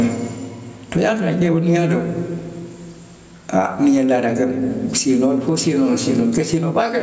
le. Tooňaa tooňaa. ceeboo, niŋ nŋa domo. a, niŋ nŋa laa de a ka siinoo, fo siinoo, siinoo, nka siinoo baake